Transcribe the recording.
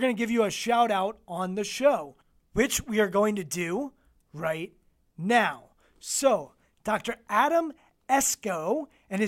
going to give you a shout out on the show, which we are going to do right now. So, Dr. Adam Esco and his